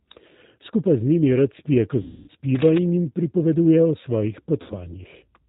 Skupaj z njimi rad spije kozarec piva in jim pripoveduje o svojih potovanjih.